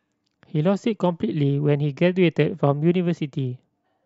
he lost it completely when he graduated from university